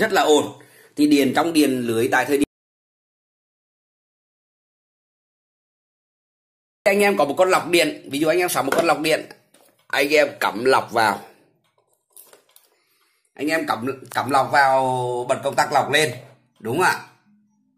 rất là ồn thì điền trong điền lưới tại thời điểm anh em có một con lọc điện ví dụ anh em sắm một con lọc điện anh em cắm lọc vào anh em cắm cắm lọc vào bật công tắc lọc lên đúng không ạ